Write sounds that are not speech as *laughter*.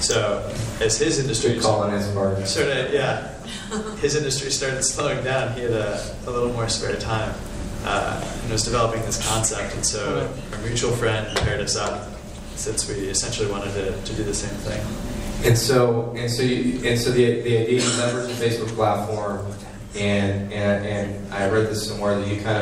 So as his industry calling his work. sort of yeah, *laughs* his industry started slowing down. He had a, a little more spare time uh, and was developing this concept. And so our mutual friend paired us up since we essentially wanted to, to do the same thing. And so and so you, and so the the idea you leverage the Facebook platform and and and I read this somewhere that you kind